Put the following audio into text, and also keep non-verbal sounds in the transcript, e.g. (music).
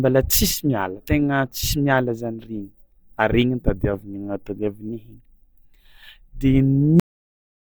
mbôla tsisy miala tegna tsisy miala regny ary regny no tadiavina agna- tadiavin'ny aigny (noise) de ny